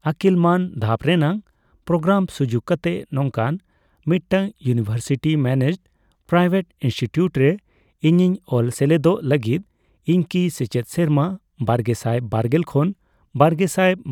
ᱟᱹᱠᱤᱞ ᱢᱟᱱ ᱫᱷᱟᱯ ᱨᱮᱱᱟᱜ ᱯᱨᱳᱜᱨᱟᱢ ᱥᱩᱡᱩᱠ ᱠᱟᱛᱮ ᱱᱚᱝᱠᱟᱱ ᱢᱤᱫᱴᱟᱝ ᱤᱭᱩᱱᱤᱵᱷᱟᱨᱥᱤᱴᱤ ᱢᱮᱱᱮᱡᱰᱼᱯᱨᱟᱭᱵᱷᱮᱴ ᱤᱱᱥᱴᱤᱴᱤᱭᱩᱴ ᱨᱮ ᱤᱧᱤᱧ ᱚᱞ ᱥᱮᱞᱮᱫᱚᱜ ᱞᱟᱹᱜᱤᱫ, ᱤᱧᱠᱤ ᱥᱮᱪᱮᱫ ᱥᱮᱨᱢᱟ ᱵᱟᱨᱜᱮᱥᱟᱭ ᱵᱟᱨᱜᱮᱞ ᱠᱷᱚᱱ ᱵᱟᱨᱜᱮᱥᱟᱭ